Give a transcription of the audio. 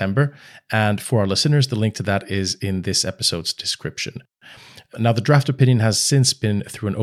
September, and for our listeners, the link to that is in this episode's description. Now, the draft opinion has since been through an